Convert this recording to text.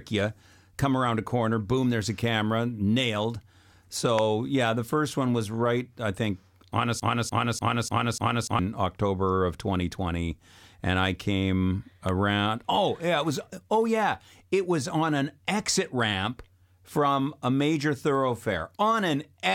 you, come around a corner, boom, there's a camera, nailed. So yeah, the first one was right. I think honestly, in October of 2020, and I came around. Oh yeah, it was. Oh yeah, it was on an exit ramp from a major thoroughfare on an